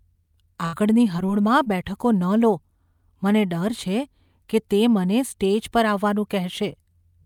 આગળની હરોળમાં બેઠકો ન લો. મને ડર છે કે તે મને સ્ટેજ પર આવવાનું કહેશે.